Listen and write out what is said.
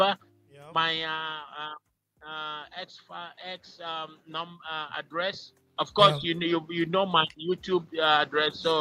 yeah. my uh, uh, uh, X X um, num uh, address. Of course, yeah. you know you, you know my YouTube uh, address, so